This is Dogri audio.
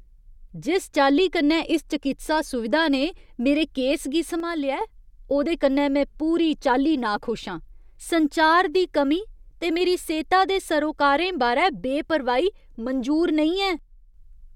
जिस चाल्ली कन्नै इस चकित्सा सुविधा ने मेरे केस गी सम्हालेआ ऐ, ओह्दे कन्नै में पूरी चाल्ली नाखुश आं। संचार दी कमी ते मेरी सेह्ता दे सरोकारें बारै बेपरवाही मंजूर नेईं ऐ।